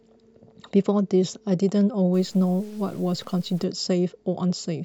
before this I didn't always know what was considered safe or unsafe